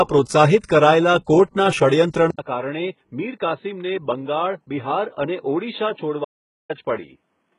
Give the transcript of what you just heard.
પ્રોત્સાહિત કરાયેલા કોર્ટના ષડયંત્રના કારણે મીર કાસિમને બંગાળ, બિહાર અને ઓડિશા છોડવાની ફરજ પડી.